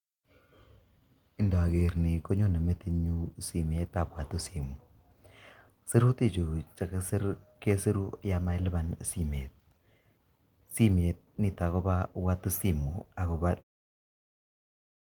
Ngaker ni konyone metitnyu simetab biikap watu sim sirutichu chekisiru kesiru yo mailiban simet. aaSimet nitok kobo watu sim akelibane mdogo mdogo